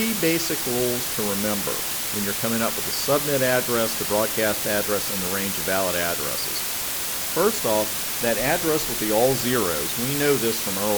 basic rules to remember when you're coming up with the subnet address, the broadcast address, and the range of valid addresses. First off, that address with the all zeros, we know this from earlier